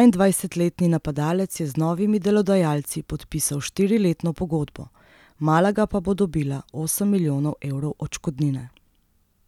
Dvaindvajsetletni napadalec je z novimi delodajalci podpisal štiriletno pogodbo, Malaga pa bo dobila osem milijonov evrov odškodnine.